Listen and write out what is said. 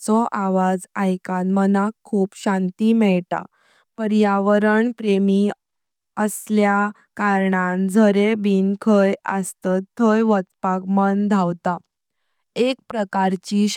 तेचो आवाज ऐक्न मणक खूप शांतिं मेइता, पर्यावरण प्रेमी असल्या कारणन झारे बिन खाई असतात थाय वचपाक माण धावत, एक प्रकार ची